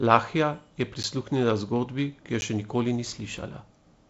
Lahja je prisluhnila zgodbi, ki je še nikoli ni slišala.